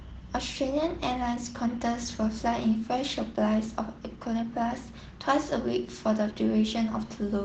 Australian airlines Qantas will fly in fresh appliers of eucalyptus twice a week for the duration of the